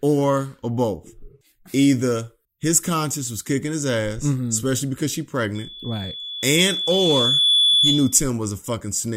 or or both. Either his conscience was kicking his ass, mm-hmm. especially because she pregnant, right? And or he knew Tim was a fucking